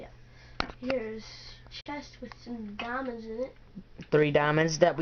Yeah. Here's chest with some diamonds in it. Three diamonds that we